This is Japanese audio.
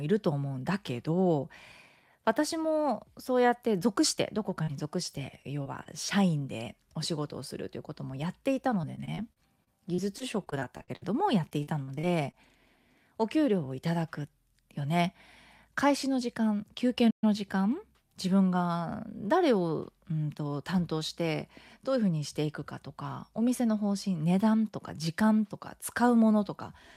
いると思うんだけど私もそうやって属してどこかに属して要は社員でお仕事をするということもやっていたのでね技術職だったけれどもやっていたのでお給料をいただくよね開始の時間休憩の時間自分が誰を、うんと、担当してどういうふうにしていくかとかお店の方針値段とか時間とか使うものとか